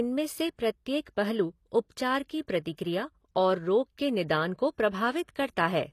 इनमें से प्रत्येक पहलू उपचार की प्रतिक्रिया और रोग के निदान को प्रभावित करता है।